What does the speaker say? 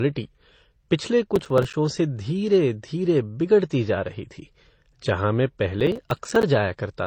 quality पिछले कुछ वर्षों से धीरे धीरे बिगड़ती जा रही थी जहाँ मैं पहले अक्सर जाया करता